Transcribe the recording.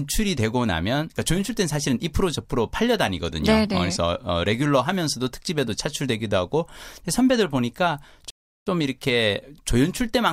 연출이 되고 나면 그러니까 조연출 때는 사실은 2%저 프로 팔려 다니거든요. 네, 네. 어, 그래서 어, 레귤러 하면서도 특집에도 차출되기도 하고 선배들 보니까 좀 이렇게 조연출 때만큼